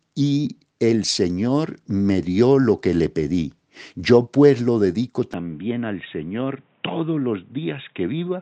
y el Señor me dio lo que le pedí. Yo pues lo dedico también al Señor todos los días que viva